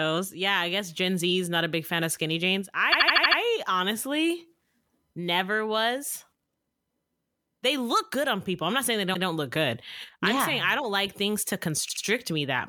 Those, yeah. I guess Gen Z is not a big fan of skinny jeans. I honestly never was. They look good on people. I'm not saying they don't look good. Yeah. I'm saying I don't like things to constrict me that